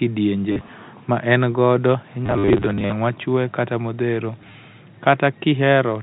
kidienje ma en godo inyalo yudo niang' machwe kata modhero kata ka ihero